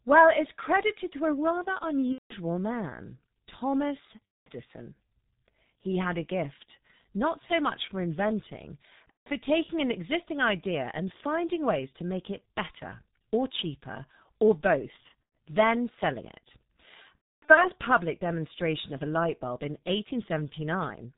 Well, it's credited to a rather unusual man, Thomas Edison. He had a gift, not so much for inventing for taking an existing idea and finding ways to make it better or cheaper or both, then selling it. At his first public demonstration of a light bulb in 1879,